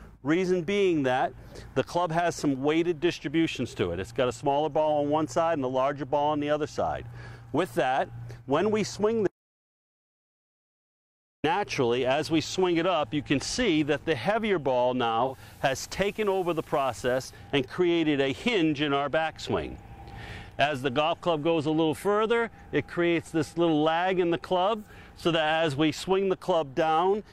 Reason being that the club has some weighted distributions to it. It's got a smaller ball on one side and a larger ball on the other side. With that, when we swing naturally, as we swing it up, you can see that the heavier ball now has taken over the process and created a hinge in our backswing. As the golf club goes a little further, it creates this little lag in the club so that as we swing the club down,